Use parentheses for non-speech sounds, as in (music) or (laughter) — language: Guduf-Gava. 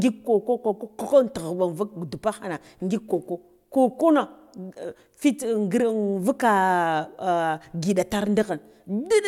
ngik koko koko koko in tughɓa vuk gubu ppa hana ngik koko koko na (hesitation) fitsa (hesitation) vuka ngiɗa tar ndikina diɗits